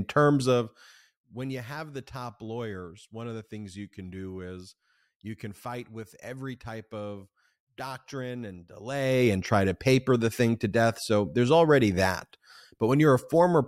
terms of, when you have the top lawyers, one of the things you can do is you can fight with every type of doctrine and delay and try to paper the thing to death. So there's already that. But when you're a former